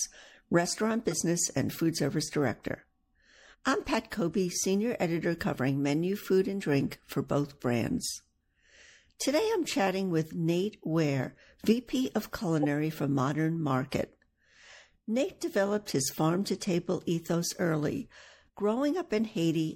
restaurant business and food service director. I'm Pat Cobe, senior editor covering menu, food, and drink for both brands. Today I'm chatting with Nate Weir, VP of Culinary for Modern Market. Nate developed his farm to table ethos early, Growing up in Haiti